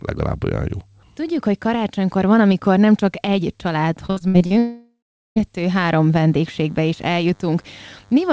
legalább olyan jó. Tudjuk, hogy karácsonykor van, amikor nem csak egy családhoz megyünk, kettő-három vendégségbe is eljutunk. Mi van abban